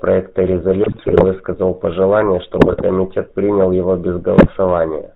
проекта резолюции высказал пожелание, чтобы Комитет принял его без голосования.